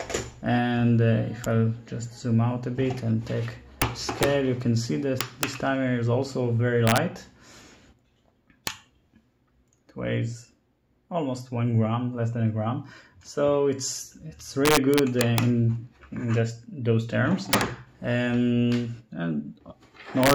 And uh, if I'll just zoom out a bit and take scale, you can see that this timer is also very light. It weighs almost one gram, less than a gram so it's it's really good in, in those terms um, and in order